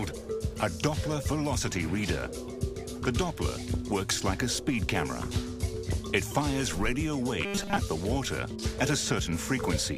a Doppler Velocity Reader. The Doppler works like a speed camera. It fires radio waves at the water at a certain frequency.